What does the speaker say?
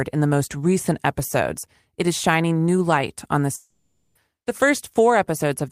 in the most recent episodes. It is shining new light on this The first four episodes of